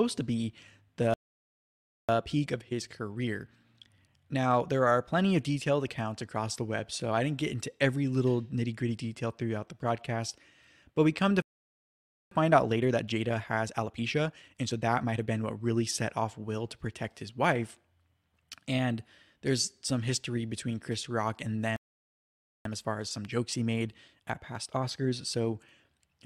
supposed to be the peak of his career. Now, there are plenty of detailed accounts across the web, so I didn't get into every little nitty gritty detail throughout the broadcast, but we come to find out later that Jada has alopecia, and so that might have been what really set off Will to protect his wife. And there's some history between Chris Rock and them as far as some jokes he made at past Oscars, so it